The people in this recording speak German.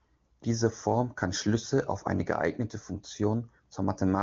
Diese Form kann Schlüsse auf eine geeignete Funktion zur mathematischen